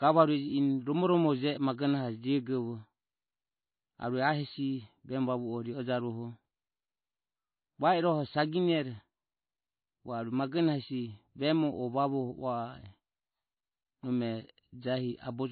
eni romoromo je e magonahe je o ho arue ae hesi vemu vavu o ri o jaruoho ma saginero va o arue magona hesi vemu vavue ua a e nome jahi abojoho